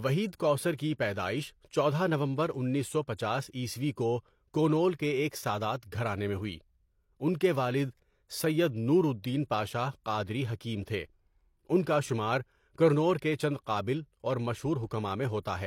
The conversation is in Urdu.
وحید کوثر کی پیدائش چودہ ؍ نومبرانیس سو پنچاس عیسوی کو کونول کے ایک سادات گھرانے میں ہوئی ان کے والد سید نور الدین پاشاہ قادری حکیم تھے ان کا شمار کرنور کے چند قابل اور مشہور حکماء میں ہوتا